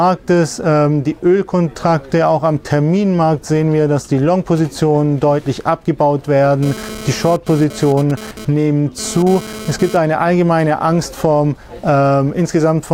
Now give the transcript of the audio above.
Marktes. Ähm, die Ölkontrakte, auch am Terminmarkt sehen wir, dass die Long-Positionen deutlich abgebaut werden. Die Short-Positionen nehmen zu. Es gibt eine allgemeine Angst vor, ähm, insgesamt vor